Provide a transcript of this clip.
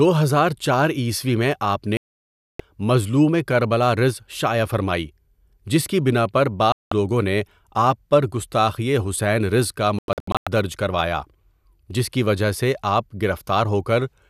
دو ہزار چار عیسوی میں آپ مظلوم کربلارض شائع فرمائی جس کی بناپربعض لوگوں نےآپ پر گستاخئ حسین رض کامقدمہ درج کروایاجس کی وجہ سےآپ